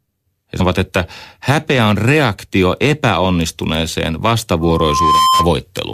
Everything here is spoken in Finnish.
he sanovat, että häpeä on reaktio epäonnistuneeseen vastavuoroisuuden tavoitteluun.